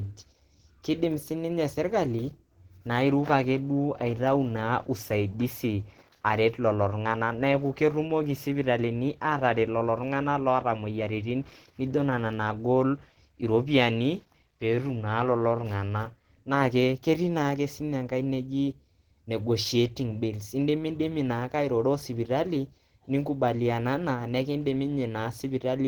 kidim sininye sirkali naa airuk akeduo aitau naa usaidizi aret lelo tung'anak , neeku ketumoki sipitalini ataret leo tung'anak laata nena moyiaritin nijo nena naagol iropiani peetum naa lelo tung'anak. Naake ketii naake sininye enkai naji negotiating bills, indimidimi naake airoro o sipitali, ninkubalianana nekindim sipitali naa ninye